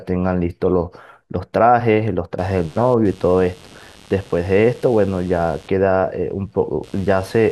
tengan listos los, los trajes, los trajes del novio y todo esto. Después de esto, bueno, ya queda eh, un poco, ya se